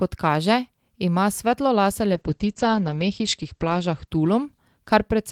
Kot kaže, ima svetlolasa lepotica na mehiških plažah Tulum kar precej